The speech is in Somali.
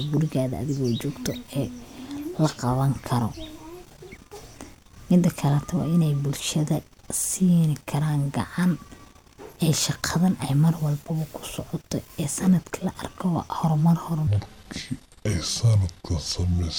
gurigaga adigo jogto ee laqaban kaaro, mida kaleto inay bulshada sini karaan gacan ee shaqadan ee Mar walbobo kusocoto ee sanadki la arkoba hormar, hormarki ay sandakan sameeyso